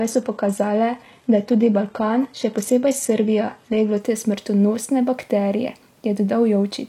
so pokazale, da je tudi Balkan, še posebej Srbija, leglo te smrtonosne bakterije, je dodal Jovčić.